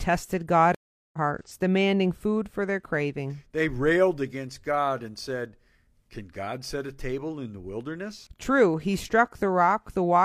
tested God hearts, demanding food for their craving. They railed against God and said, Can God set a table in the wilderness? True, he struck the rock, the